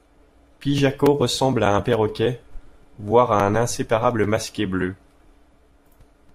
Pijako ressemble à un perroquet, voire à un inséparable masqué bleu.